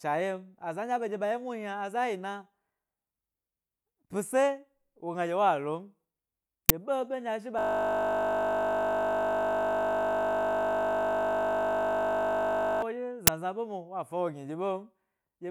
cha yem aza ndye a be dye ba ye muhni mya aza yi na dye woga, pise wo gna wogna dye wuga lom, ɗye ɓe ɓe azhi ɓe fawo ɗyie zna zna ɓe nnwo, wa fa wo gni ɗyi be m ɗye